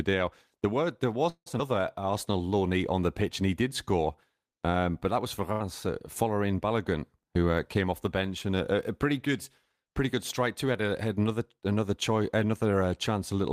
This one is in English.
There were there was another Arsenal loanee on the pitch, and he did score, um, but that was Ferraz uh, following Balogun, who uh, came off the bench and a, a, pretty good, pretty good strike too. Had a, had another another choice, another uh, chance a little